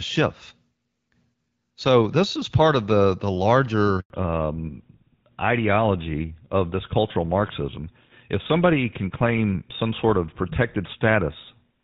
Schiff. So, this is part of the, the larger um, ideology of this cultural Marxism. If somebody can claim some sort of protected status